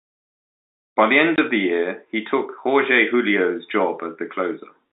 By the end of the year, he took Jorge Julio's job as the closer.